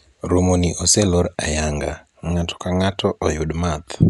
romoni oselor ayanga , ng'ato ka ng'ato oyud math